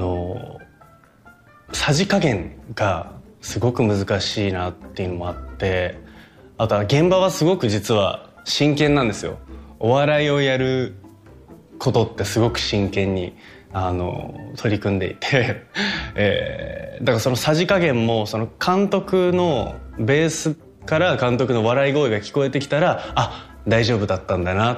のさじ加減がすごく難しいなっていうのもあってあとは現場はすごく実は真剣なんですよお笑いをやることってすごく真剣にあの取り組んでいて、えー、だからそのさじ加減もその監督のベースから監督の笑い声が聞こえてきたらあ大丈夫だったんだなっ